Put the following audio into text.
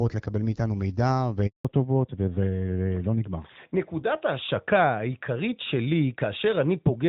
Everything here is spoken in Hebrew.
לקבל מאיתנו מידע ועצות טובות, וזה אה, לא נגמר. נקודת ההשקה העיקרית שלי, כאשר אני